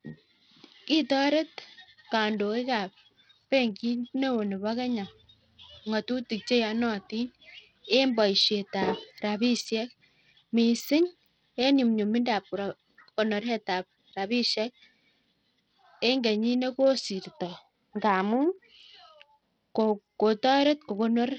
Kitoret kandoik ab benkit neo nebo Kenya ng'atutik che iyonotin en boisiet ab rabishek mising en nyumnyumindab konoret ab rabishek en kenyit nekosirto. Ngamun kotoret kokonor